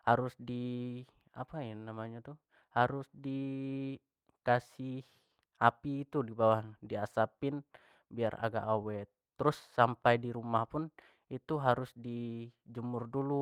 harus di apo yo namo nyo tu harus di kasih api tu di bawah nyo di asapin biar agak awet terus sampai di rumah pun harus terus di jemur